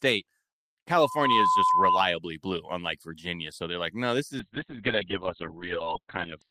state, California is just reliably blue, unlike Virginia. So they're like, no, this is this is going to give us a real kind of